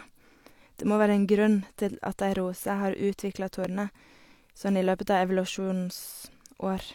Det må være en grunn til at ei rose har utvikla torner sånn i løpet av evolusjonens år.